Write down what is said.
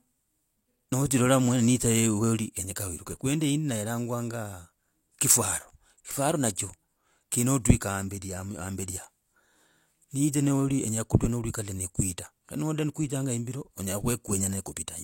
najilola mwene ne yitsa wali kenyaka wiruke ku nende yindi nayo ilangwanga kifwaru, kifaro nancho ki no otwika amberi yaha ni yidza woli onyela wekunya nekupita